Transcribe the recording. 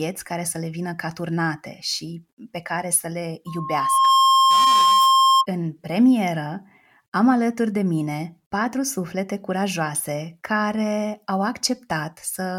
vieți care să le vină ca turnate și pe care să le iubească. Iar azi, în premieră, am alături de mine patru suflete curajoase care au acceptat să